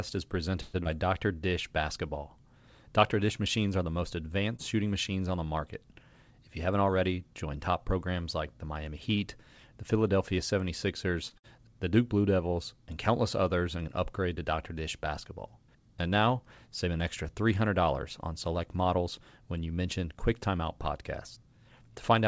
is presented by dr dish basketball Dr. Dish machines are the most advanced shooting machines on the market. If you haven't already, join top programs like the Miami Heat, the Philadelphia 76ers, the Duke Blue Devils, and countless others and upgrade to Dr. Dish basketball. And now, save an extra $300 on select models when you mention Quick Timeout Podcast. To find